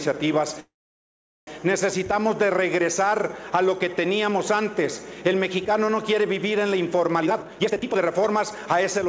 iniciativas. Necesitamos de regresar a lo que teníamos antes. El mexicano no quiere vivir en la informalidad y este tipo de reformas a ese lo